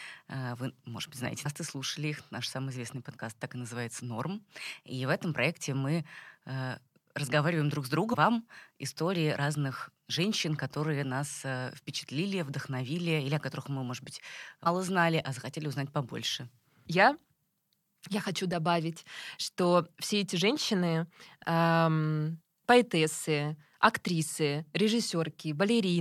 Э, вы, может быть, знаете подкасты, слушали их. Наш самый известный подкаст так и называется «Норм». И в этом проекте мы э, разговариваем друг с другом вам истории разных женщин, которые нас э, впечатлили, вдохновили, или о которых мы, может быть, мало знали, а захотели узнать побольше. Я я хочу добавить, что все эти женщины, эм, поэтессы, актрисы, режиссерки, балерины,